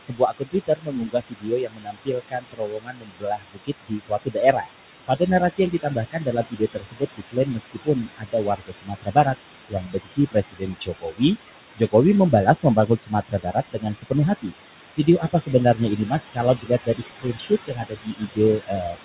Sebuah akun Twitter mengunggah video yang menampilkan terowongan membelah bukit di suatu daerah. Pada narasi yang ditambahkan dalam video tersebut diklaim meskipun ada warga Sumatera Barat yang benci Presiden Jokowi, Jokowi membalas membangun Sumatera Barat dengan sepenuh hati. Video apa sebenarnya ini mas? Kalau dilihat dari screenshot yang ada di IG uh, eh, Turnback